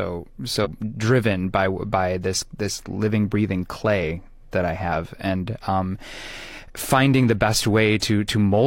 so so driven by by this this living, breathing clay that I have, and um, finding the best way to to mold